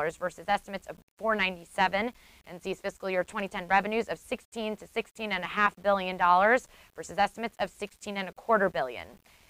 versus estimates of $4.97, and sees fiscal year 2010 revenues of 16 dollars to $16.5 dollars versus estimates of $16.25 billion.